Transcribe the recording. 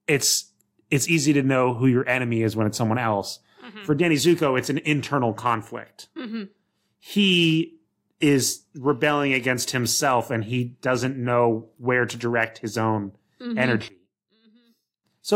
it's it's easy to know who your enemy is when it's someone else. Mm-hmm. For Danny Zuko, it's an internal conflict. Mm-hmm. He is rebelling against himself and he doesn't know where to direct his own mm-hmm. energy. Mm-hmm. So